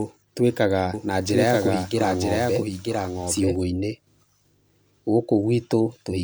twĩkaga na njĩra ya kũhingĩra ng'ombe ciugo-inĩ, gũkũ gwitũ